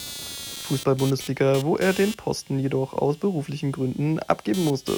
Fußball-Bundesliga, wo er den Posten jedoch aus beruflichen Gründen abgeben musste.